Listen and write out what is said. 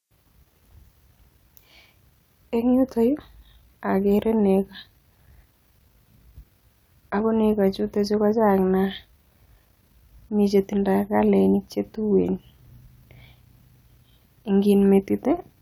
En yutok yuu okere neko ako neko chuton chuu ko Chang nia mii chetinye kalainik chetuen en metit tii